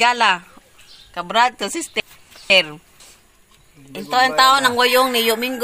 kahigala. Kabrad ka, sister. Ito ang taon ang goyong ni Yumingoy